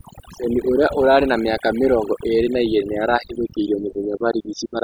Muchemi, ũria uri na miaka mĩrongo ĩrĩ na igiri nĩarahithũkĩirwo mũthenya barigĩcĩ